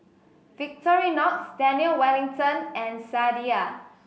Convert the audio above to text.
Victorinox Daniel Wellington and Sadia